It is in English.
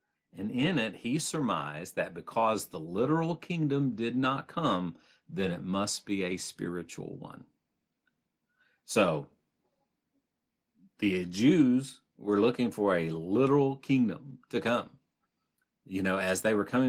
And in it, he surmised that because the literal kingdom did not come, then it must be a spiritual one. So, the Jews we're looking for a literal kingdom to come. You know, as they were coming